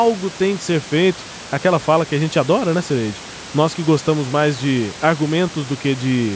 algo tem de ser feito. Aquela fala que a gente adora, né, Sereide? Nós que gostamos mais de argumentos do que de,